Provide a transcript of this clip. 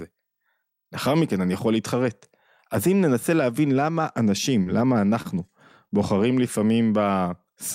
לאחר מכן אני יכול להתחרט. אז אם ננסה להבין למה אנשים, למה אנחנו, בוחרים לפעמים בשרים